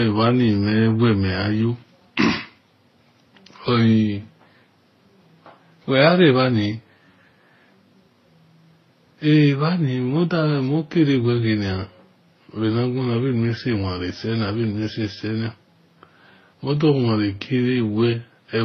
miniweavani mihiyo oe wearavani onukadawean vanigena vanimisewirase vanimisaseni onudewerakara weo